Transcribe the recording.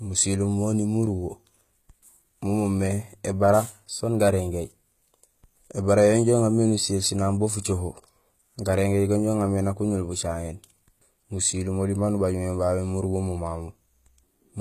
musilum moni murubo: mom moomé ébara sén garingééj. Ēbara yo inja uŋamé miin usiil sinaaŋ bu fucoho, garingééj go inja uŋamé nak uñul bucaŋéén. Musilum oli may ubaaj mé babé murubo mo mamu. Mo